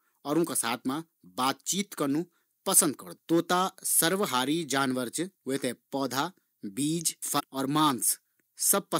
रैणु पसंद करदु।